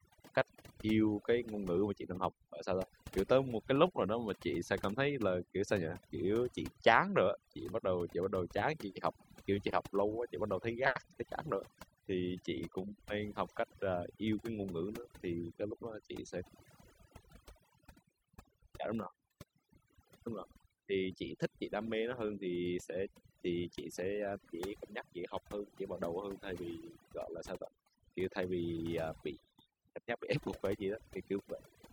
cách yêu cái ngôn ngữ mà chị đang học Ờ, sao ta kiểu tới một cái lúc rồi đó mà chị sẽ cảm thấy là kiểu sao nhỉ kiểu chị chán rồi á. chị bắt đầu chị bắt đầu chán chị học kiểu chị học lâu quá chị bắt đầu thấy gắt thấy chán rồi á. thì chị cũng nên học cách ờ, yêu cái ngôn ngữ đó thì cái lúc đó chị sẽ cảm đúng rồi thì chị thích chị đam mê nó hơn thì sẽ thì chị sẽ à, dễ cân nhắc dễ học hơn dễ bắt đầu hơn thay vì gọi là sao ta kiểu thay vì à, bị cảm giác bị ép buộc hay gì đó thì kiểu vậy